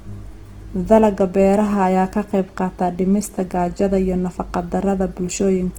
Dalagga beeraha ayaa ka qaybqaata dhimista gaajada iyo nafaqa-darrada bulshooyinka